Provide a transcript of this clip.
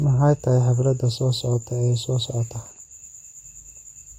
Maxay tahay xafladda soo socota ee soo socota